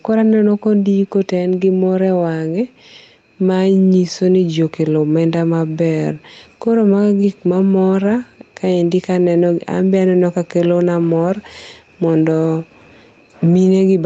Koro aneno ka ondiko to en gi mor e wange' manyiso niji okelo omenda maber. Koro magi gik mamora kaendi ka aneno ka ambe aneno ka kelona mor mondo, minegi be